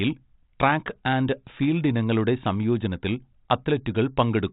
Track and field ഇനങ്ങളുടെ സംയോജനത്തിൽ അത്ലറ്റുകൾ പങ്കെടുക്കുന്നു.